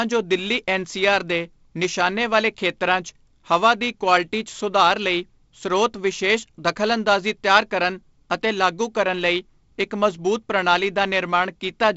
ਜੋ ਦਿੱਲੀ ਐਨਸੀਆਰ ਦੇ ਨਿਸ਼ਾਨੇ ਵਾਲੇ ਖੇਤਰਾਂ ਚ ਹਵਾ ਦੀ ਕੁਆਲਟੀ ਚ ਸੁਧਾਰ ਲਈ ਸਰੋਤ ਵਿਸ਼ੇਸ਼ ਦਖਲਅੰਦਾਜ਼ੀ ਤਿਆਰ ਕਰਨ ਅਤੇ ਲਾਗੂ ਕਰਨ ਲਈ ਇਕ ਮਜ਼ਬੂਤ ਪ੍ਰਣਾਲੀ ਦਾ ਨਿਰਮਾਣ ਕੀਤਾ